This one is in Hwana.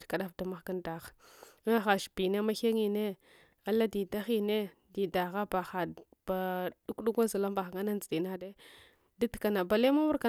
dagha vita haha zhibina mahinnyine ak didahinne dida gha bahad ba dak dukwa zahalambagha andbi vinade dada kama bale wurka